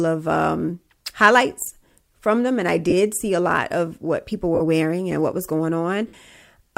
of um, highlights from them, and I did see a lot of what people were wearing and what was going on.